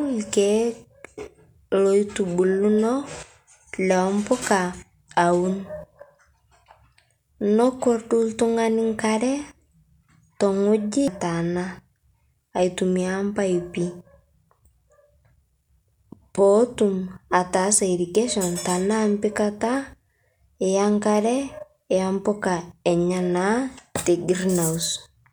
lkeek loitubulino le mpuka awun, nokordu ltung'ani nkaree tong'oji ntanaa aitumia mpaipi pootum ataasa irrigation tanaa mpikataa yankare yempuka enyanaa te green house.